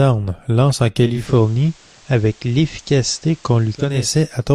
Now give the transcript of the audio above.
Downs lance en Californie avec l'efficacité qu'on lui connaissait à